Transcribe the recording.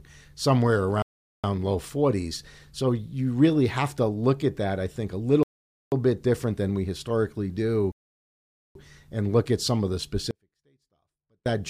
somewhere around low 40s. So you really have to look at that, I think, a little bit different than we historically do and look at some of the specific that